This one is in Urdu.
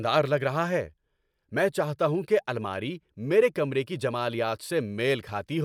لگ رہا ہے! میں چاہتا ہوں کہ الماری میرے کمرے کی جمالیات سے میل کھاتی